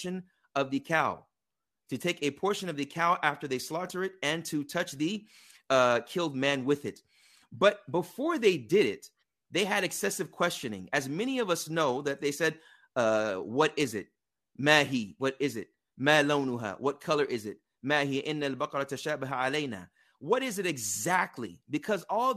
of the cow to take a portion of the cow after they slaughter it and to touch the uh, killed man with it. But before they did it, they had excessive questioning. As many of us know that they said, uh, what is it? Mahi, what is it? Malonuha? what color is it? Mahi In al-baqara tashabaha alayna. What is it exactly? Because all